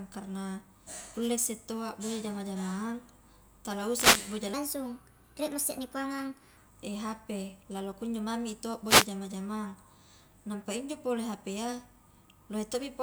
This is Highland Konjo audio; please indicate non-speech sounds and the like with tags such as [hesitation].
karna kullesse taua boya jama-jamang ta usaki boja langsung, rie mo isse nikuangang [hesitation] hp, lalang kunjo mami taua abboja jama-jamang, napa injo pole hp a lohe tommi